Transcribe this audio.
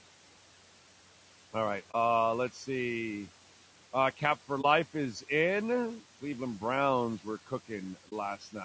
All right. Uh, let's see. Uh, Cap for Life is in. Cleveland Browns were cooking last